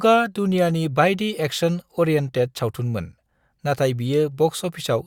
दुनियानि बाइदि एक्शन-अरिएन्टेट सावथुनमोन, नाथाय बियो बक्स अफिसाव